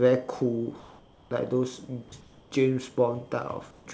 very cool like those james bond type of